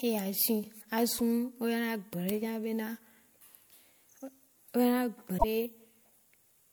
eya suio. O yɔna egbe ɖe tsã be na o yɔna egbe be